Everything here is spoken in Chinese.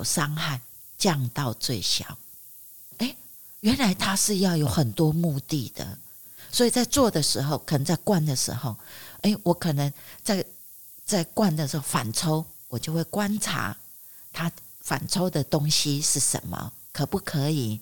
伤害降到最小。哎，原来他是要有很多目的的，所以在做的时候，可能在灌的时候，哎，我可能在在灌的时候反抽，我就会观察他反抽的东西是什么，可不可以？